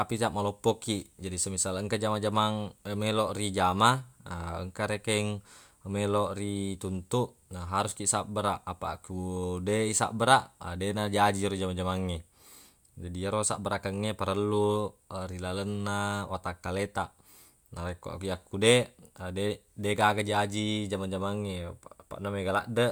ria maloppo kiq. Jadi semisal engka jama-jamang meloq rijama engka rekeng meloq ri tuntuq na harus kiq sabbaraq apaq ku deq isabbaraq deq najaji yero jama-jamangnge. Jadi yero sabbarakengnge parellu rilalenna watakkaletaq akko yakku deq deggaga jaji jama-jamangnge apaq na mega laddeq